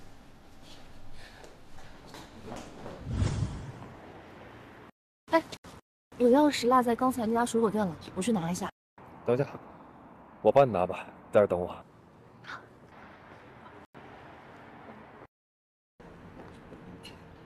哎，我钥匙落在刚才那家水果店了，我去拿一下。等一下，我帮你拿吧，在这等我。好。